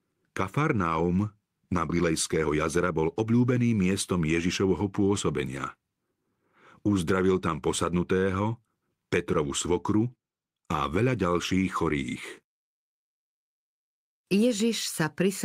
Kafarnaum na Galilejského jazera bol obľúbeným miestom Ježišovho pôsobenia. Uzdravil tam posadnutého, Petrovu svokru a veľa ďalších chorých. Ježiš sa pri